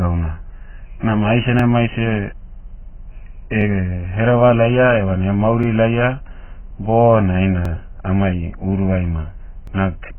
gauna. Nama ai senemai seh, eh, hereva laia evana emauri laia, bona heina, amai uruai ma, na